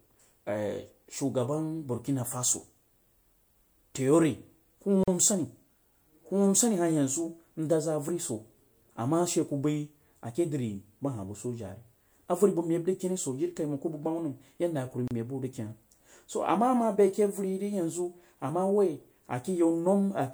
shugaban burkina faso taure ku wu njah ku wuhsani ku wuhsani hah yenzu n dad za audri jia ama ashe kubzi ake dri ba hah by soja ri avəri bəg meb rag keni soo jiri kaimang ku bəg gbami nəm yadda a ku meb by rəg ken. So ama ma be ke auri yiri yanzu a tra wai ake you num a